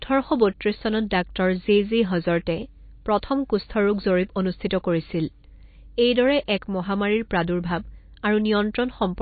ওঠৰ শ বত্ৰিছ চনত ডাক্টৰ জে জে হজ'ৰ্টে প্ৰথম কুষ্ঠৰোগ জৰীপ অনুষ্ঠিত কৰিছিল, এইদৰে এক মহামাৰীৰ প্ৰাদুৰ্ভাৱ আৰু নিয়ন্ত্ৰণ